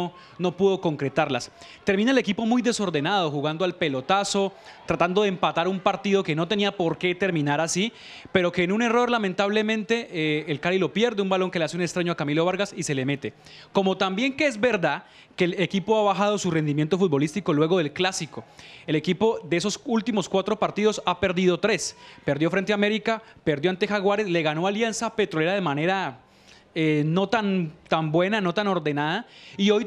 no pudo concretarlas. Termina el equipo muy desordenado, jugando al pelotazo, tratando de empatar un partido que no tenía por qué terminar así, pero que en un error lamentablemente eh, el Cali lo pierde, un balón que le hace un extraño a Camilo Vargas y se le mete. Como también que es verdad que el equipo ha bajado su rendimiento futbolístico luego del clásico. El equipo de esos últimos cuatro partidos ha perdido tres. Perdió frente a América, perdió ante Jaguares, le ganó Alianza Petrolera de manera eh, no tan, tan buena, no tan ordenada, y hoy